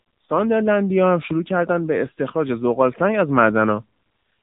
ساندرلندی هم شروع کردن به استخراج زغال سنگ از معدنا